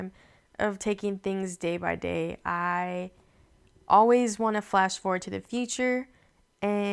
of taking things day by day. I always want to flash forward to the future,